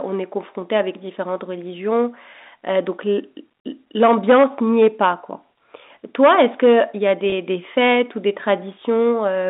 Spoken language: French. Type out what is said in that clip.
on est confronté avec différentes religions. euh, donc, l- l'ambiance n'y est pas, quoi. Toi, est-ce qu'il y a des, des fêtes ou des traditions euh,